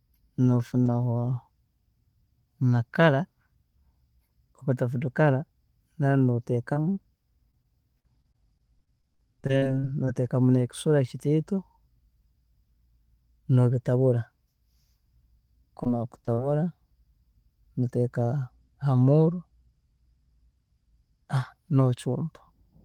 nofuna na colour, eyi bakweeta food colour nayo noteekamu, then noteekamu nekisula kitaito nobitabula, obu okumara kubitabura, noteeka hamuurro, nocumba.